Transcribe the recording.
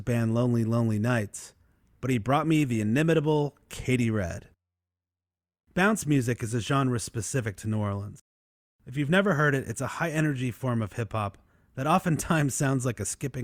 band Lonely Lonely Nights, but he brought me the inimitable Katey Red. Bounce music is a genre specific to New Orleans. If you've never heard it, it's a high energy form of hip hop that oftentimes sounds like a skipping